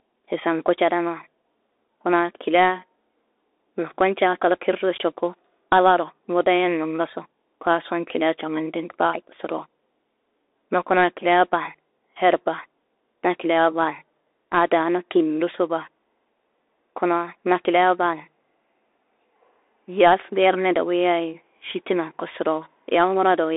cisenku cadana. Kuna kilia ndokonca kla kirro coku Allaharo ngodoyenna ngaso kaso kilia cawandin baaro kosuro. Dowo kuna kila baan, her baa, na kilia baan aa daana tulloso baa. Kuna na kilia baan, yerne dowuyia ye fitinan kosorowo, yam wura dowuyia